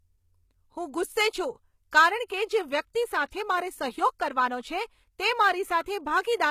હું ગુસ્સે છું કારણ કે જે વ્યક્તિ સાથે મારે સહયોગ કરવાનો છે, તે મારી સાથે ભાગીદારી